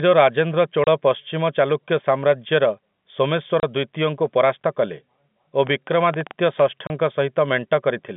ବୀରରାଜେନ୍ଦ୍ର ଚୋଳ ପଶ୍ଚିମ ଚାଲୁକ୍ୟ ସାମ୍ରାଜ୍ୟର ସୋମେଶ୍ୱର ଦ୍ୱିତୀୟଙ୍କୁ ପରାସ୍ତ କଲେ ଓ ବିକ୍ରମାଦିତ୍ୟ ଷଷ୍ଠଙ୍କ ସହିତ ମେଣ୍ଟ କରିଥିଲେ